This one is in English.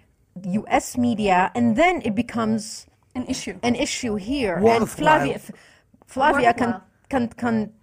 US media and then it becomes an issue. An issue here. Worthwhile. And Flavia Flavia Worthwhile. can can can